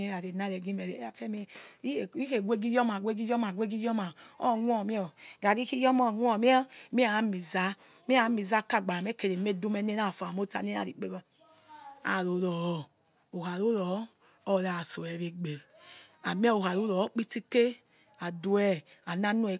era rena veghime hekhe co weghi yorma weghi yor ma or wormior rari khiyor ma owo mior meh ramiza meh raniza akagbara me kare medu me nerafamu otsa nera rikpeghoro haruror ukharu ror orasoe wegbe amie ukharu ror okpit sike adue ananor